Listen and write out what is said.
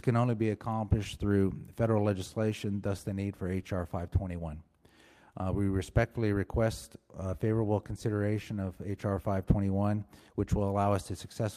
can only be accomplished through federal legislation, thus the need for HR 521. Uh, We respectfully request uh, favorable consideration of HR 521, which will allow us to successfully